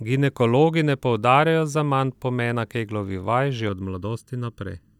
Ginekologi ne poudarjajo zaman pomena keglovih vaj že od mladosti naprej!